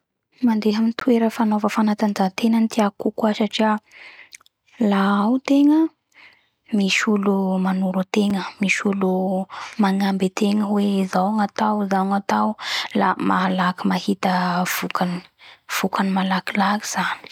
Mandeha amy toera fanaova fanatanjahategna ny tiako kokoa satria la ao tegna misy olo manoro ategna. Misy olo magnamby ategna hoe zao gnatao zao gnatao la malaky mahita vokany, vokany malakilaky zany